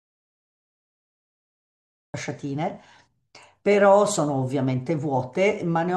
sfasciatine, però sono ovviamente vuote, ma ne ho